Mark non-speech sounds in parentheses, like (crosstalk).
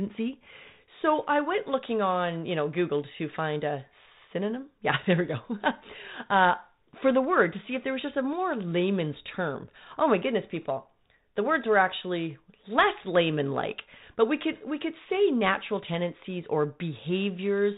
tendency. So I went looking on, you know, Google to find a synonym? (laughs) Yeah, there we go. (laughs) uh, for the word to see if there was just a more layman's term. Oh my goodness, people. The words were actually less layman like, but we could we could say natural tendencies or behaviors,